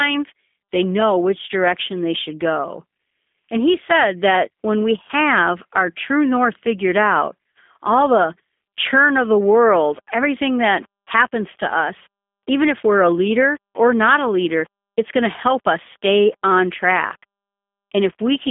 they know which direction they should go. And he said that when we have our true north figured out, all the churn of the world, everything that happens to us, even if we're a leader or not a leader, it's going to help us stay on track. And if we